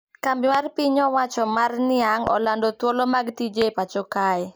Kambi mar piny owacho mar niang` olando thuolo mag tije e pacho kae